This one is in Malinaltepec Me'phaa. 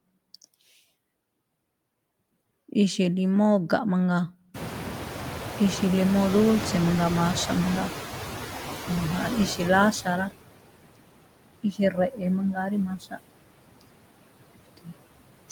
ixe̱ limóo ga̱nꞌ mangaa, ixe̱ limóo dulce mangaa maxa mangaa. Ixe̱ láxa̱ rá, ixe̱ re̱ꞌe̱ mangaa rí maxaꞌ.